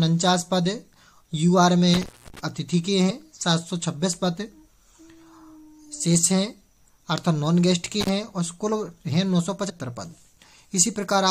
पद यू में अतिथि के हैं सात पद शेष हैं अर्थात नॉन गेस्ट के हैं और कुल हैं नौ सौ पचहत्तर पद इसी प्रकार